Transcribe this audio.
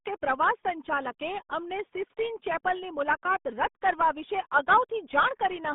કે પ્રવાસ સંચાલકે અમને સિસ્ટીન ચેપલની મુલાકાત રદ કરવા વિશે અગાઉથી જાણ કરી ન